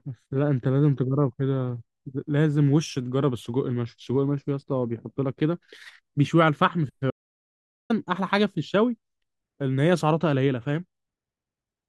بس لا أنت لازم تجرب كده لازم وش تجرب السجق المشوي السجق المشوي يا اسطى هو بيحط لك كده بيشوي على الفحم فبقى عامة أحلى حاجة في الشوي إن هي سعراتها قليلة فاهم؟